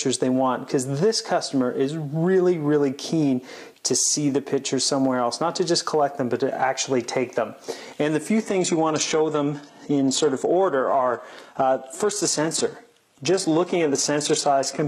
they want. Because this customer is really, really keen to see the pictures somewhere else, not to just collect them, but to actually take them. And the few things you want to show them in sort of order are uh, first the sensor. Just looking at the sensor size